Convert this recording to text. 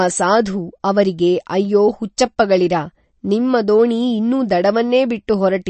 ಸಾಧು ಅವರಿಗೆ ಅಯ್ಯೊ ಹುಚ್ಚಪ್ಪಗಳಿರಾ ನಿಮ್ಮ ದೋಣಿ ಇನ್ನೂ ದಡವನ್ನೇ ಬಿಟ್ಟು ಹೊರಟಿಲ್ಲ.